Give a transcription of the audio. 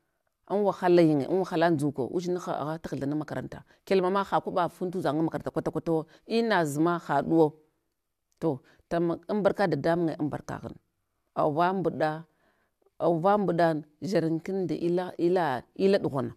an wahalanyine an wahala ndzukko, udzinho agha taghtha nam makaranta, kyalma ma ha kwaba fun tudzan'nga makaranta kwata kwatawo, inazina haɗuwo, to tam anbarka dadamunye an barkaghun, awavamɓuɗa, awavamɓuɗa dzavankin nda illa, illa, illa ɗughana,